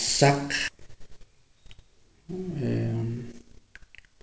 saq